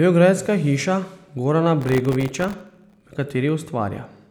Beograjska hiša Gorana Bregovića, v kateri ustvarja.